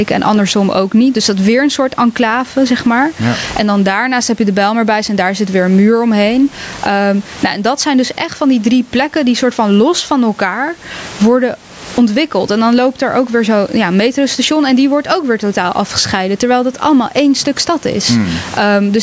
En andersom ook niet. Dus dat weer een soort enclave, zeg maar. Ja. En dan daarnaast heb je de Bijlmerbijs en daar zit weer een muur omheen. Ehm, nou, en dat zijn dus echt van die drie plekken die soort van los van elkaar worden ontwikkeld. En dan loopt er ook weer zo'n ja, metrostation en die wordt ook weer totaal afgescheiden. Terwijl dat allemaal één stuk stad is. Hmm. Ehm, dus